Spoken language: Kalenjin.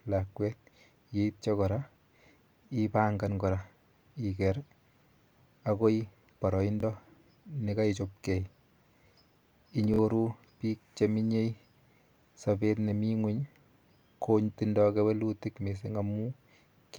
lakwet yeityo kora ipangan kora iker akoi boroindo nekaichopkei. Inyoru biikcheminye sobet nemi ng'uny kotindoi kewelutik mising amu